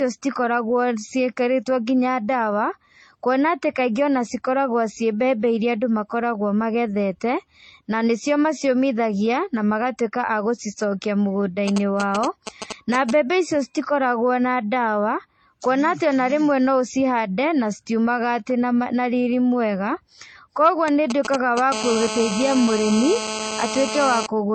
citikoragwo ciĩkĩrĩtwo nginya ndawa, kuona atĩ kaingĩ ona cikoragwo ciĩ mbembe iria andũ makoragwo magethete, na nĩcio maciũmithagia, na magatuĩka a gũcicokia mũgũndainĩ wao, na mbembe icio citikoragwo na ndawa, kuona atĩ ona rĩmwe no ũcihande, na citiumaga atĩ na riri mwega, koguo nĩnduĩkaga wa gũteithia mũrĩmi, atuĩke wa kũgũra,